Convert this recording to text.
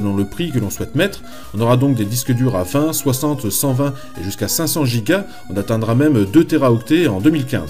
le prix que l'on souhaite mettre. On aura donc des disques durs à 20, 60, 120 et jusqu'à 500 Go. On atteindra même 2 Teraoctets en 2015.